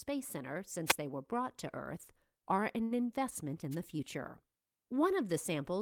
Space Center since they were brought to Earth, are an investment in the future. One of the samples